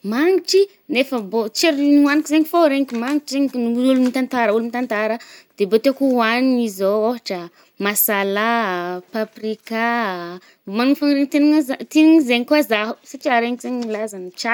mangitry nefa bô tsy àry nohaniko zaigny fô reniko magnitry zaigny tenin’ôlo mitantara, ôlo mitantara, de bô teko oanigny zao ôhatra masalà a, paprika a, magna faniriagna te ihinagna zah, te ihinagna zaigny koà zaho. Satrià reniko zaigny ny lazany tsara